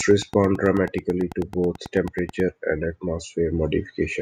respond dramatically to both temperature and atmosphere modification.